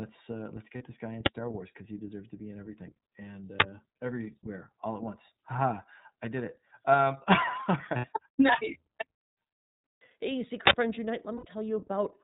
let's uh, let's get this guy in Star Wars because he deserves to be in everything and uh, everywhere all at once. Haha, I did it. Um, all right. Nice. Hey, Secret Friends Unite, let me tell you about